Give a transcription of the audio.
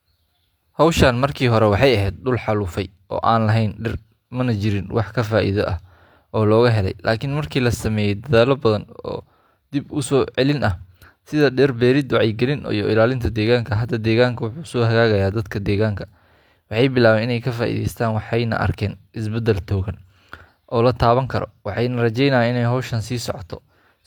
Hawshan markii hore waxay ahayd dhul xaalufay oo aan lahayn dhir, mana jirin wax ka faa’iido ah oo laga helayay. Laakiin markii la sameeyay dadaallo badan oo dib u soo celin ah sida dhir beerid, wacyigelin iyo ilaalinta deegaanka, hadda deegaanka wuu soo hagaagayaa. Dadka deegaanka waxay bilaabeen inay ka faa’iideystaan, waxayna arkeen isbeddel togan oo la taaban karo. Waxaana rajeyneynaa in hawshan ay sii socoto